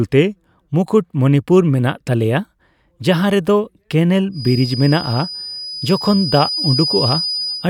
ᱵᱚᱞᱛᱮ ᱢᱩᱠᱩᱴᱢᱚᱱᱤᱯᱩᱨ ᱢᱮᱱᱟᱜ ᱛᱟᱞᱮᱭᱟ ᱡᱟᱦᱟᱸ ᱨᱮᱫᱚ ᱠᱮᱱᱮᱞ ᱵᱤᱨᱤᱡ ᱢᱮᱱᱟᱜᱼᱟ ᱡᱚᱠᱷᱚᱱ ᱫᱟᱜ ᱩᱰᱩᱠᱚᱜᱼᱟ